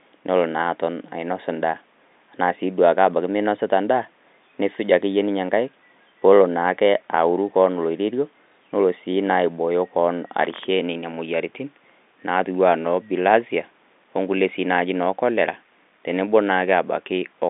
nelo naa aton ainos endaa. Anaa sii duao ake meinosita enda, neisuj ake iyie ninye inkaik , pelo naake aoru kewo oloirerio, nelo sii naaji aibooyo kewon arishie nena moyiaritin naatu anaa naaji noo Bilharzia, onkulie sii inkulie naaji cholera, ttenebo naa siia ke abaiki o